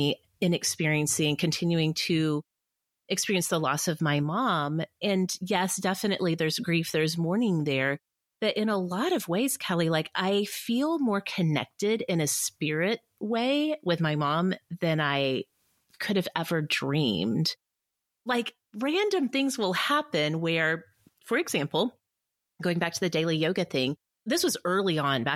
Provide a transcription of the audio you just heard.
me in experiencing, continuing to experience the loss of my mom. And yes, definitely there's grief, there's mourning there. But in a lot of ways, Kelly, like I feel more connected in a spirit way with my mom than I could have ever dreamed. Like random things will happen where, for example, going back to the daily yoga thing, this was early on back